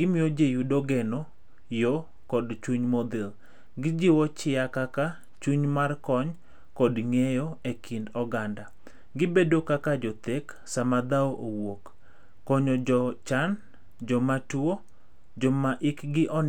gimiyo ji yudo geno, yo, kod chuny modhil. Gijiwo chia kaka, chuny mar kony kod ng'eyo e kind oganda. Gibedo kaka jothek sama dhao owuok. Konyo jochan, jomatuo, joma hikgi